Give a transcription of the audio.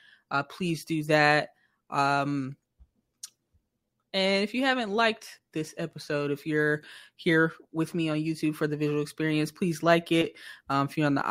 uh, please do that um and if you haven't liked this episode, if you're here with me on YouTube for the visual experience, please like it. Um, if you're on the